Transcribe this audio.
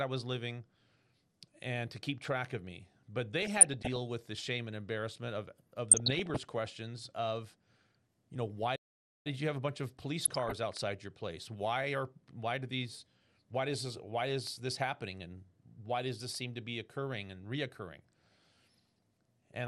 I was living and to keep track of me. But they had to deal with the shame and embarrassment of, of the neighbors' questions of, you know, why did you have a bunch of police cars outside your place? Why are why do these why does this why is this happening and why does this seem to be occurring and reoccurring? And